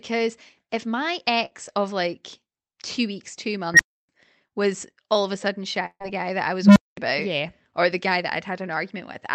Because if my ex of like two weeks, two months was all of a sudden shagging the guy that I was about, yeah, or the guy that I'd had an argument with,